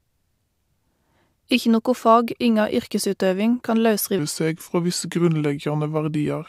Ikkje noko fag, inga yrkesutøving, kan lausrive seg frå visse grunnleggjande verdiar.